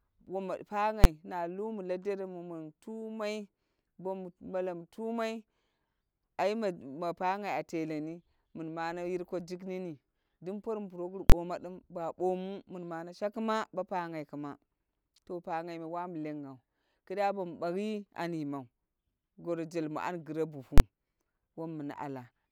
woma panghai na lumu na deren mu mun tumai bom malamu tumai aiyim ma panghai a teleni mun manu yirko jik nini dum por mi puroguru boma ɗim ba ɓoma mun mane shakima bo panghai kɨma to pangha wam lenghau. Kɨda bom bayi an yimau gorojelmu wan gire bugu. Wom min ala